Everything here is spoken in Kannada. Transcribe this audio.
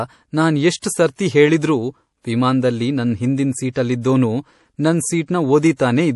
ನಾನ್ ಎಷ್ಟ್ ಸರ್ತಿ ಹೇಳಿದ್ರೂ ವಿಮಾನ್ದಲ್ಲಿ ನನ್ ಹಿಂದಿನ್ ಸೀಟಲ್ಲಿದ್ದೋನು ನನ್ ಸೀಟ್ನ ಒದಿತಾನೆ